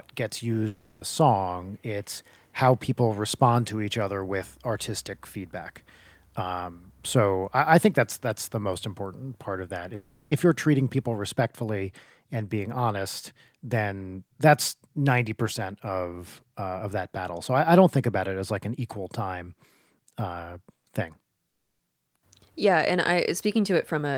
gets used song, it's how people respond to each other with artistic feedback. Um, so I, I, think that's that's the most important part of that if you're treating people respectfully and being honest, then that's ninety percent of uh, of that battle. So I, I, don't think about it as like an equal time uh, thing. Yeah, and I speaking to it from a